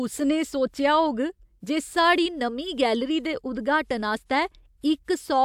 कुसने सोचेआ होग जे साढ़ी नमीं गैलरी दे उद्घाटन आस्तै इक सौ